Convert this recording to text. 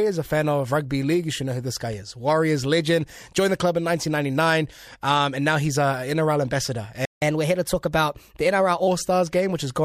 a fan of rugby league, you should know who this guy is. Warriors legend, joined the club in 1999, um, and now he's a NRL ambassador. And we're here to talk about the NRL All Stars game, which is